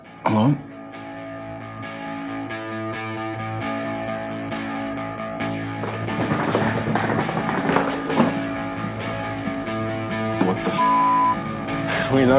Hello? What the f? We know